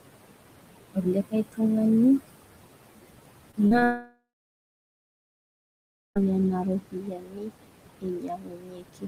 olikae tung'ani naa nena ropiani inyang'unyeki.